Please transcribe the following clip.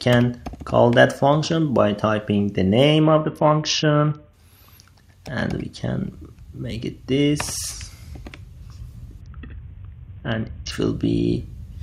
can call that function by typing the name of the function and we can make it this and it will be